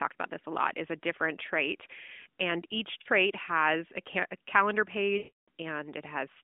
talked about this a lot, is a different trait. And each trait has a, ca- a calendar page and it has